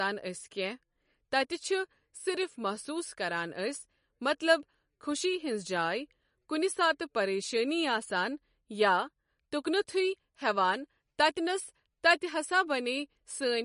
اَسہِ کٮ۪نٛہہ تتہِ چھ صِرف محصوٗس کران أسۍ مطلب خوشی ہٕنٛز جاے کنہِ ساتہٕ پریشٲنی آسان یا تکنتھٕے بیہوان تتہِ نَس تتہِ ہسا بنییہ سٲنۍ